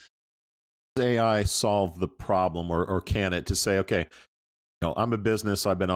How AI solve the problem, or, or can it, to say, okay, know, I'm a business. I've been